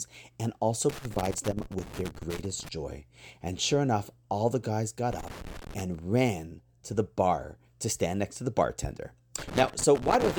and also provides them with their greatest joy. And sure enough, all the guys got up and ran to the bar to stand next to the bartender. Now, so why do I think